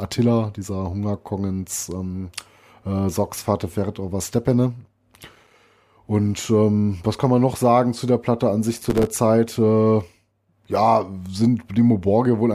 Attila, dieser Hungerkongens ähm, äh, Sox Vater Fährt over Steppene. Und ähm, was kann man noch sagen zu der Platte an sich, zu der Zeit? Äh, ja, sind Dimo Borgia wohl